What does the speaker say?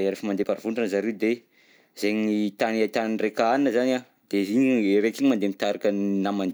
rehefa mandeha par vondrona zareo de zay tany ahitan-draika hanina zany an, de igny raika iny mandeha mitarika ny namany